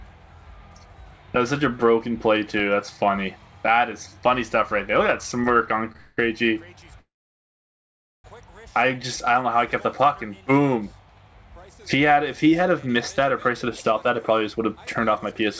That was such a broken play, too. That's funny. That is funny stuff right there. Look at that smirk on Krejci. I just, I don't know how I kept the puck, and boom. If he had, if he had have missed that, or Price would have stopped that, I probably just would have turned off my